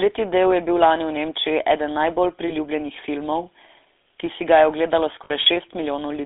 Tretji del je bil lani v Nemčiji eden najbolj priljubljenih filmov, ki si ga je ogledalo skoraj šest milijonov